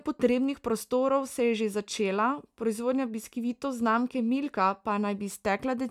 potrebnih prostorov se je že začela, proizvodnja biskvitov znamke Milka pa naj bi stekla